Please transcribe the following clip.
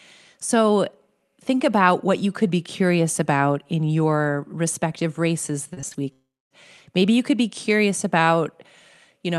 So think about what you could be curious about in your respective races this weekend. Maybe you could be curious about you know